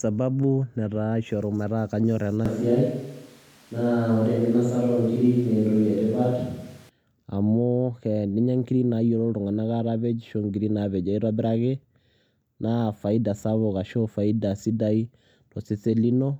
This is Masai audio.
sababu naishoru metaa kanyorr enasiai, naa wore enkinosata oo ngiri netaa entoki etipat amu teninya ngiri nayiolo iltunganak aatapej ashu ingiri naapejo aitobiraki naa faida sapuk ashu faida sidai toosesen lino.